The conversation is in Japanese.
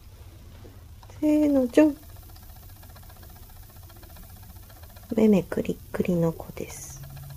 せーのじゃんめめくりくりの子です